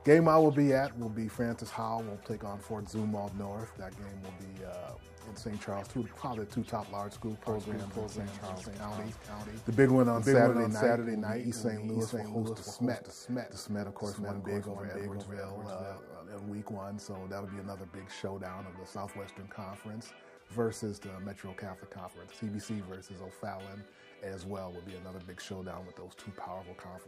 Game I will be at will be Francis Howell will take on Fort Zumwalt North. That game will be uh, in St. Charles, two, probably two top large school programs in St. Charles County. The big one on Saturday night will be East St. Louis will host De Smet. De Smet, of course, won big over Edwardsville uh, in week one, so that'll be another big showdown of the Southwestern Conference versus the Metro Catholic Conference. CBC versus O'Fallon as well will be another big showdown with those two powerful conferences